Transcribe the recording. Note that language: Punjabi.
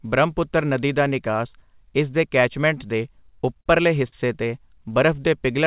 ਬ੍ਰਹਮਪੁੱਤਰ ਨਦੀ ਦਾ ਨਿਕਾਸ ਇਸ ਦੇ ਕੈਚਮੈਂਟ ਦੇ ਉਪਰਲੇ ਹਿੱਸੇ 'ਤੇ ਬਰਫ਼ ਦੇ ਪਿਘਲਣ